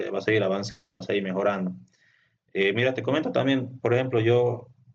vas a ir avanzando, vas a ir mejorando. Eh, mira, te comento también, por ejemplo, yo